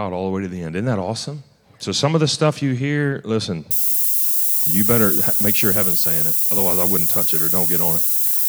God all the way to the end. Isn't that awesome? So some of the stuff you hear, listen, you better ha- make sure heaven's saying it. Otherwise, I wouldn't touch it or don't get on it.